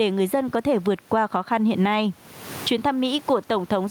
để người dân có thể vượt qua khó khăn hiện nay. Chuyến thăm Mỹ của Tổng thống